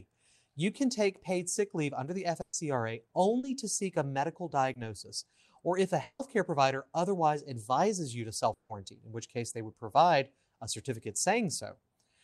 you can take paid sick leave under the FFCRA only to seek a medical diagnosis or if a healthcare provider otherwise advises you to self quarantine, in which case they would provide a certificate saying so.